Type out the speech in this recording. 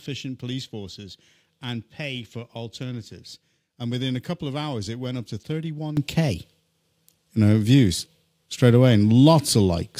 inefficient police forces and pay for alternatives. And within a couple of hours, it went up to 31K you know, views straight away and lots of likes.